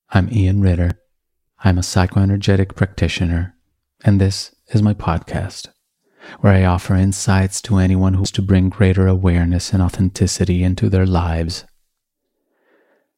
I'm Ian Ritter. I'm a psychoenergetic practitioner, and this is my podcast, where I offer insights to anyone who to bring greater awareness and authenticity into their lives.